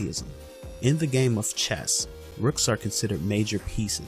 In the game of chess, Rooks are considered major pieces,